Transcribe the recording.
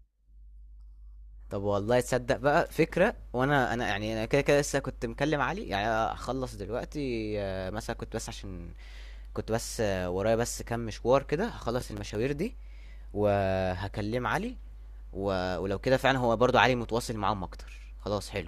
طب والله تصدق بقى فكرة وانا انا يعني انا كده كده لسه كنت مكلم علي يعني هخلص دلوقتي آه، مثلا كنت بس عشان كنت بس آه، ورايا بس كام مشوار كده هخلص المشاوير دي وهكلم علي و... ولو كده فعلا هو برضو علي متواصل معاهم اكتر خلاص حلو